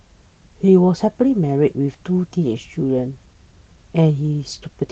he was happily married with two teenage children and he is supporting